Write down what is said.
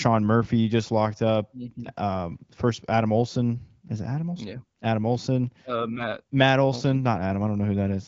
Sean Murphy, just locked up. Mm-hmm. Um, first, Adam Olson. Is it Adam Olson? Yeah. Adam Olson. Uh, Matt. Matt Olson, Olson, Not Adam. I don't know who that is.